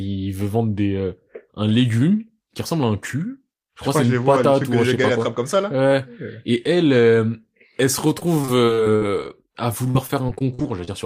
veut vendre des euh, un légume qui ressemble à un cul je, crois, que c'est une patate ou je sais pas quoi. comme ça, là. Ouais. Et elle, euh, elle se retrouve euh, à vouloir faire un concours, je veux dire, sur